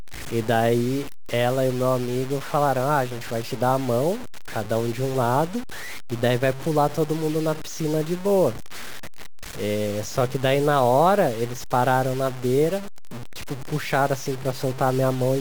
E daí ela e o meu amigo falaram: Ah, a gente vai te dar a mão, cada um de um lado, e daí vai pular todo mundo na piscina de boa. É só que daí na hora eles pararam na beira e tipo puxaram assim pra soltar a minha mão e